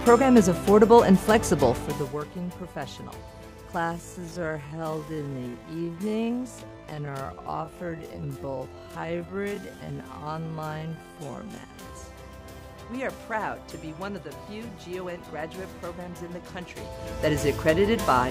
program is affordable and flexible for the working professional. Classes are held in the evenings and are offered in both hybrid and online formats. We are proud to be one of the few GeoInt graduate programs in the country that is accredited by